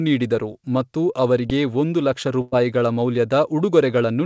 ನೀಡಿದರು ಮತ್ತು ಅವರಿಗೆ ಒಂದು ಲಕ್ಷ ರೂಪಾಯಿಗಳ ಮೌಲ್ಯದ ಉಡುಗೊರೆಗಳನ್ನು